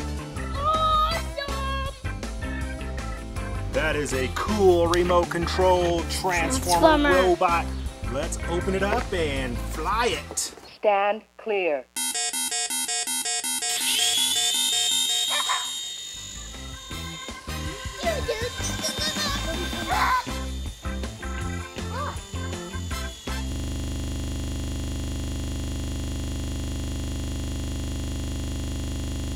is a cool remote control transformer, transformer. robot. Let's open it up and fly it. Stand clear.